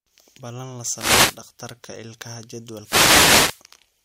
Balan la samee dhakhtarka ilkaha jadwalka maanta